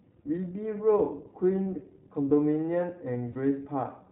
Wilby Road Queened Condominium and Grace Park